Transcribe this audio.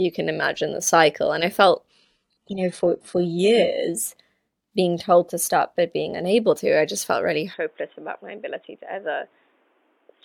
You can imagine the cycle. And I felt, you know, for, for years being told to stop but being unable to, I just felt really hopeless about my ability to ever